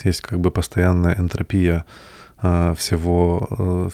Есть как бы постоянная энтропия э, всего, э,